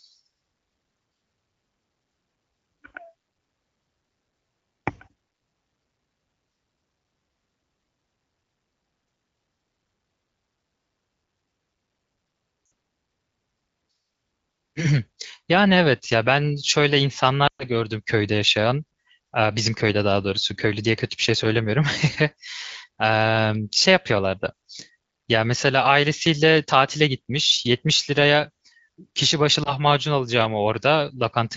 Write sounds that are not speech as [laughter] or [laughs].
[clears throat] Yani evet ya ben şöyle insanlar gördüm köyde yaşayan. E, Bizim köyde daha doğrusu köylü diye kötü bir şey söylemiyorum. [laughs] E, Şey yapıyorlardı. Ya mesela ailesiyle tatile gitmiş. 70 liraya kişi başı lahmacun alacağımı orada lokantaya